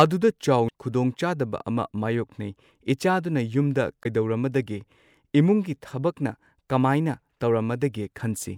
ꯑꯗꯨꯗ ꯆꯥꯎꯅ ꯈꯨꯗꯣꯡꯆꯥꯗꯕ ꯑꯃ ꯃꯥꯌꯣꯛꯅꯩ ꯏꯆꯥꯗꯨꯅ ꯌꯨꯝꯗ ꯀꯩꯗꯧꯔꯝꯃꯗꯒꯦ ꯏꯃꯨꯡꯒꯤ ꯊꯕꯛꯅ ꯀꯃꯥꯏꯅ ꯇꯧꯔꯝꯃꯗꯒꯦ ꯈꯟꯁꯤ꯫